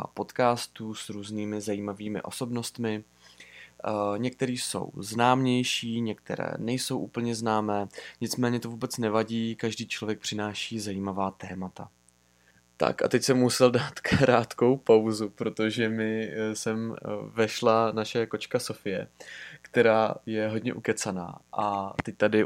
podcastů s různými zajímavými osobnostmi. Eh, některé jsou známější, některé nejsou úplně známé, nicméně to vůbec nevadí, každý člověk přináší zajímavá témata. Tak a teď jsem musel dát krátkou pauzu, protože mi eh, sem eh, vešla naše kočka Sofie, která je hodně ukecaná a teď tady